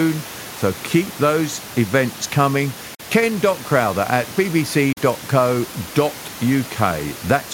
So keep those events coming. Ken.crowther at bbc.co.uk. That's